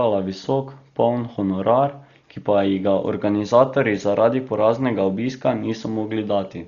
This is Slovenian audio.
visok poln honorar, ki pa ji ga organizatorji zaradi poraznega obiska niso mogli dati.